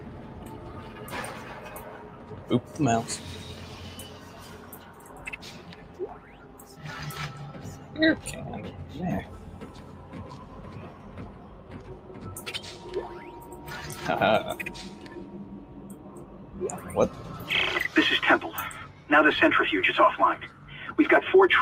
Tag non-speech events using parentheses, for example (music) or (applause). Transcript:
Mounts. Here, can. There. (laughs) what? This is Temple. Now the centrifuge is offline. We've got four